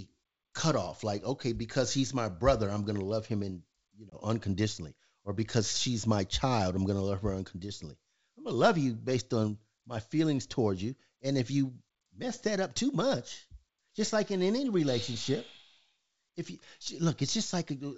cutoff. Like, okay, because he's my brother, I'm gonna love him and you know unconditionally, or because she's my child, I'm gonna love her unconditionally. I'm gonna love you based on my feelings towards you, and if you mess that up too much, just like in, in any relationship if you look, it's just like